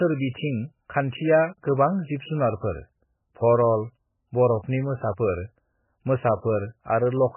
सोरबिथिं खान्थिया गोबां जिब जुनारफोर (भरल, बर'फनि मोसाफोर, मोसाफोर आरो